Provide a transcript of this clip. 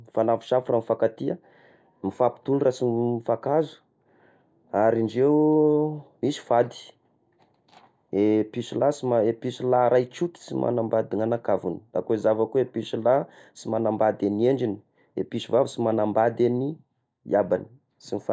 mifanafosafo raha mifankatia, mifampitoly raha sy mifankahazo, ary indreo misy fady, i piso lahy sy mahay, i piso lahy iary sotry sy manamdady ny anakavigny, da koa za va koa piso lahy sy manambady ny endrigny, i piso vavy sy manambady ny iabany, sy